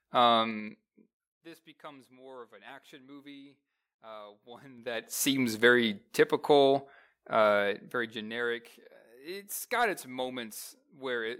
Um, this becomes more of an action movie, uh, one that seems very typical, uh, very generic. It's got its moments where it,